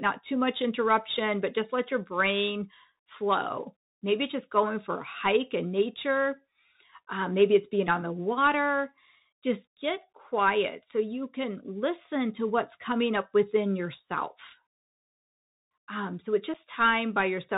not too much interruption, but just let your brain flow. Maybe it's just going for a hike in nature. Um, maybe it's being on the water. Just get quiet so you can listen to what's coming up within yourself. Um, so it's just time by yourself